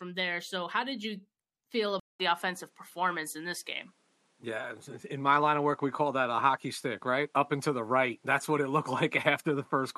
from there. So, how did you feel about the offensive performance in this game? Yeah, in my line of work, we call that a hockey stick, right? Up and to the right. That's what it looked like after the first